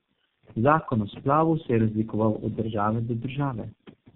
Zakon o splavu se je razlikoval od države do države.